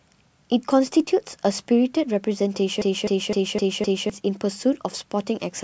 it constitutes a spirited representation minds in pursuit of sporting